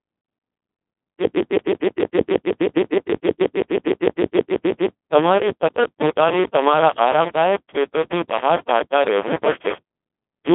તમારે સતત પોતાને તમારા આરામદાયક ક્ષેત્રથી બહાર કાઢતા રહેવું પડશે,